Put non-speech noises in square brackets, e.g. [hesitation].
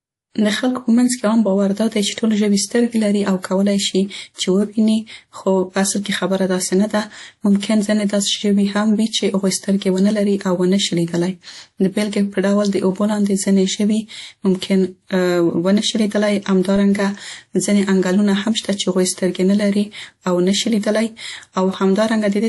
د خلکو په منځ کې عام باور دا دی چې ټول ژوي سترګې لري او کولای شي چې وویني، خو په اصل کې خبره داسې نده. ممکن ځینې داسې ژوي هم وي چې هغوی سترګې ونه لري او ونه شي لیدلی. [hesitation] د بیلګې په ډول د اوبو لاندې ځينې ژوي ممکن ونه شي لیدلی. همدارنګه ځينې انګلونه هم شته چې هغوی سترګې نه لري او نشي لیدلی اوهمدارنګه د دې